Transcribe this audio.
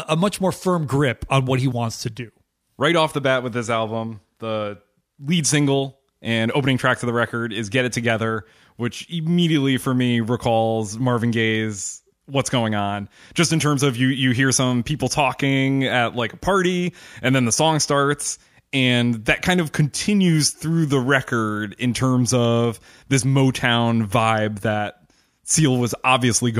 a much more firm grip on what he wants to do. Right off the bat with this album, the lead single and opening track to the record is "Get It Together," which immediately for me recalls Marvin Gaye's what's going on just in terms of you you hear some people talking at like a party and then the song starts and that kind of continues through the record in terms of this Motown vibe that Seal was obviously